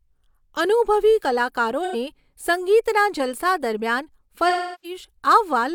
અનુભવી કલાકારોને સંગીતના જલસા દરમિયાન આવવા